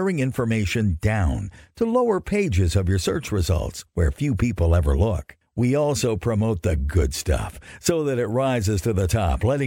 information down to lower pages of your search results where few people ever look. We also promote the good stuff so that it rises to the top, letting